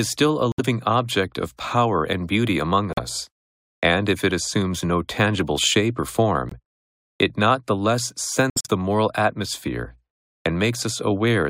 is still a living object of power and beauty among us, and if it assumes no tangible shape or form, it not the less scents the moral atmosphere and makes us aware